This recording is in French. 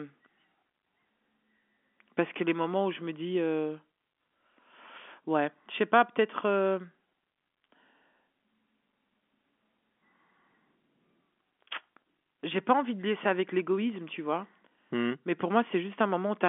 Parce que les moments où je me dis. Euh, ouais, je sais pas, peut-être. Euh, j'ai pas envie de lier ça avec l'égoïsme, tu vois. Hmm. Mais pour moi, c'est juste un moment où tu